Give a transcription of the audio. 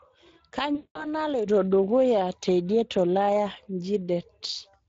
kainyio naloito dukuya teidie tolaya nji det